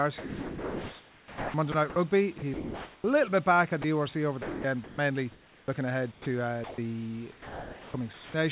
Darcy is going to join us uh, from Monday Night Rugby, he looked a little bit back at the URC over the weekend, but mainly looking ahead to uh, the upcoming Six Nations.